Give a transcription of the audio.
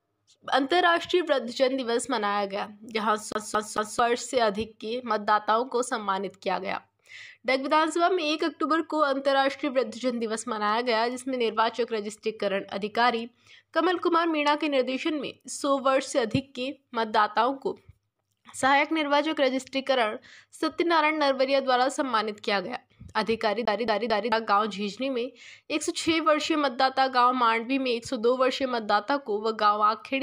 अंतर्राष्ट्रीय वृद्धजन दिवस मनाया गया जहां 100 वर्ष से अधिक के मतदाताओं को सम्मानित किया गया डग विधानसभा में एक अक्टूबर को अंतर्राष्ट्रीय वृद्धजन दिवस मनाया गया जिसमें निर्वाचक रजिस्ट्रीकरण अधिकारी कमल कुमार मीणा के निर्देशन में 100 वर्ष से अधिक के मतदाताओं को सहायक निर्वाचक रजिस्ट्रीकरण सत्यनारायण नरवरिया द्वारा सम्मानित किया गया अधिकारी द्वारा गांव झीझनी में 106 वर्षीय मतदाता गांव मांडवी में 102 वर्षीय मतदाता को व गांव आखेड़ी